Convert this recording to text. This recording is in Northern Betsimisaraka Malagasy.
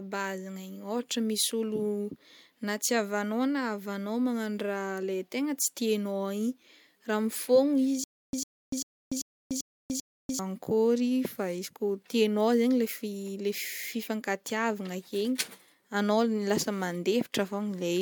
hisara-bazagna igny ohatra misy olo na tsy havanao na havanao magnano raha le tegna tsy tianao igny raha mifôgna izy mankôry fa izy kô tianao zegny le fi- le fifankatiavagna ake igny, anao lasa mandefitra fogna de